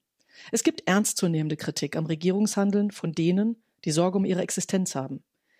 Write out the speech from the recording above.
Es gibt ernstzunehmende Kritik am Regierungshandeln von denen, die Sorge um ihre Existenz haben.